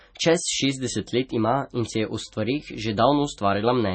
Čez šestdeset let ima in si je o stvareh že davno ustvarila mnenje.